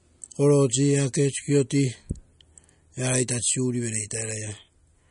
koiosi eake sikioti evara sisiurive ita eraia